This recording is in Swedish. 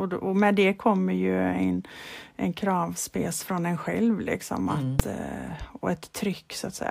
och med det kommer ju en, en kravspes från en själv liksom mm. Eh, och ett tryck så att säga.